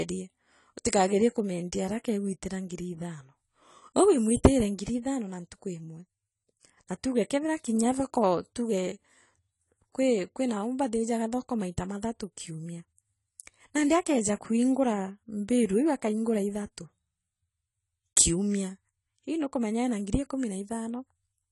utikagerie kumiendia araka igwitira ngiri ithano uu imwitire ngiri ithano na ntuku imwe na tugo kethira kinya thoko tuge kwi kwirau baathijaga thoko maita mathatu kiumia nandi akeeja kwingura mbiru iu akangura ithatu kiumia iu nukumenya eena ngiri ikumi na ithano.